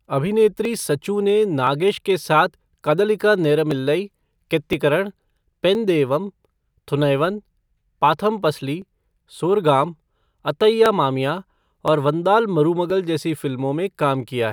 अभिनेत्री सचू ने नागेश के साथ गढ़लिका नेरम इल्लई, केत्तिकरण, पेन देवम, थुनैवन, पाथम पसली, सोरगाम, अथय्या मामिया और वंदा मरूमगल जैसी फिल्मों में काम किया